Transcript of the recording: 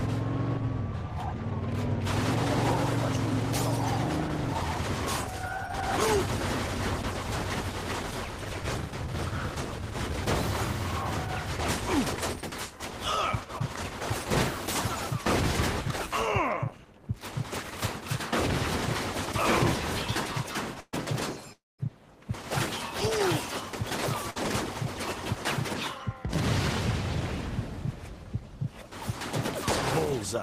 Bullseye.